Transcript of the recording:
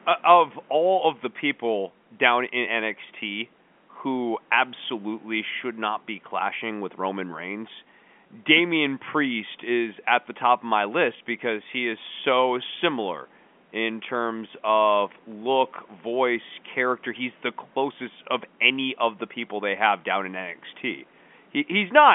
Uh, of all of the people down in NXT who absolutely should not be clashing with Roman Reigns, Damian Priest is at the top of my list because he is so similar in terms of look, voice, character. He's the closest of any of the people they have down in NXT. He, he's not